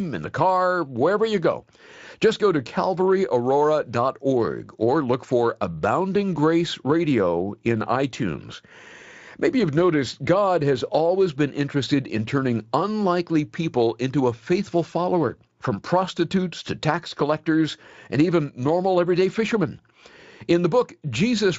in the car, wherever you go. Just go to calvaryaurora.org or look for Abounding Grace Radio in iTunes. Maybe you've noticed God has always been interested in turning unlikely people into a faithful follower, from prostitutes to tax collectors and even normal everyday fishermen. In the book Jesus